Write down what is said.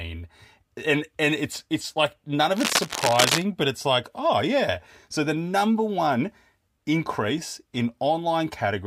And, and it's it's like none of it's surprising, but it's like, oh yeah. So the number one increase in online categories